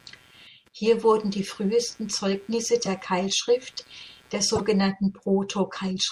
Hier wurden die frühesten Zeugnisse der Keilschrift, der sogenannten Proto-Keilschrift